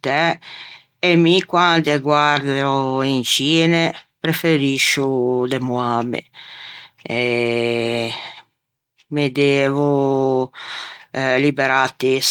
e mi quande guardo un cine preferiscio demoâme e me devo liberâ a testa